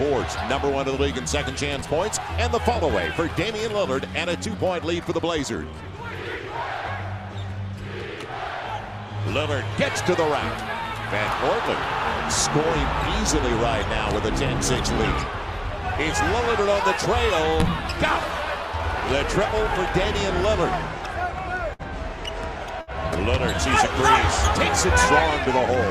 boards, number one in the league in second chance points, and the follow-away for Damian Lillard and a two-point lead for the Blazers. Lillard gets to the rack. Van Portland scoring easily right now with a 10-6 lead. It's Lillard on the trail. Got it. The triple for Damian Lillard. Lillard sees a breeze, takes it strong to the